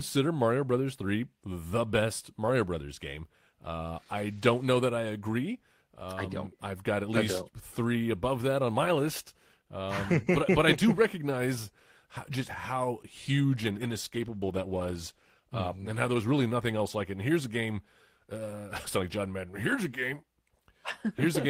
consider Mario Brothers three the best Mario Brothers game. Uh, I don't know that I agree. Um, I don't. I've got at least three above that on my list, um, but but I do recognize how, just how huge and inescapable that was, mm and how there was really nothing else like it. And here's a game. Uh, like John Madden. Here's a game. Here's a